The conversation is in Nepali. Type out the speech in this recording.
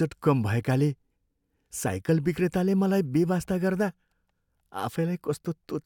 कम भएकाले साइकल विक्रेताले मलाई बेवास्ता गर्दा आफैलाई कस्तो